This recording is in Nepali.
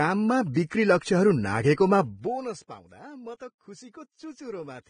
काममा बिक्री लक्ष्यहरू नाघेकोमा बोनस पाउँदा म त खुसीको चुचुरोमा